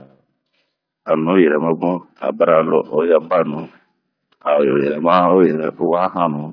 anu yirɛma bun ,abaralo ohi a banu, ao yirɛma oyɛrɛ wa hannu,